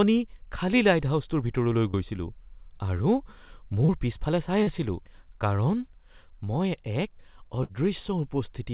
খালী লাইটহাউচৰ ভিতৰলৈ গৈছিলো আৰু মোৰ পিছফালে চাই আছিলো কাৰণ মই এক অদৃশ্য উপস্থিতি